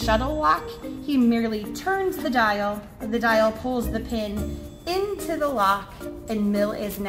shuttle lock, he merely turns the dial, the dial pulls the pin into the lock, and Bill is